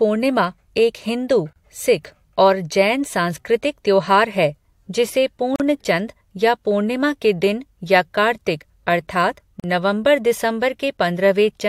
पूर्णिमा एक हिंदू, सिख और जैन सांस्कृतिक त्योहार है, जिसे पूर्णचन्द या पूर्णिमा के दिन या कार्तिक अर्तात् नवंबर दिसंबर के पंद्रहवें